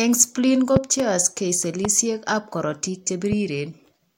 Eng' spleen kobcheyokse cellisiek ab korotik chebiriren